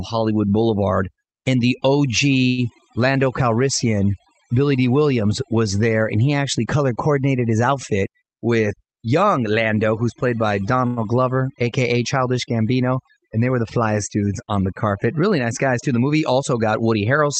Hollywood Boulevard, and the OG Lando Calrissian Billy Dee Williams was there, and he actually color coordinated his outfit with young Lando, who's played by Donald Glover, aka Childish Gambino and they were the flyest dudes on the carpet. Really nice guys too. The movie also got Woody Harrelson,